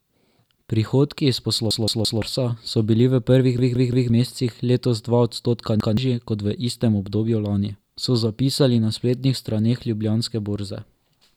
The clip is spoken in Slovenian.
Prihodki iz poslovanja Darsa so bili v prvih devetih mesecih letos dva odstotka nižji kot v istem obdobju lani, so zapisali na spletnih straneh Ljubljanske borze.